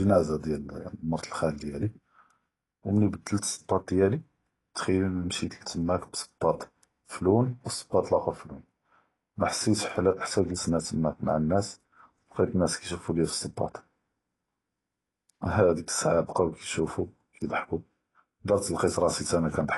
אלג’נאזה דיאל מרא אלחאל דיאלי, ו מין בדלת אלס’باط דיאלי ת’ח’יילו אני נמשי תמא ס’باط פ לון ו ס’باط לוכ’ר פ לון, מא ח’סתיש חתה לקט נא תמא מע אלנאס, ו אלנאס יושופו ליא לס’باط, דאק אלשעה בקאו יושופו ו ידח’קו, דרת לקט ראסי תנה כנדח’קו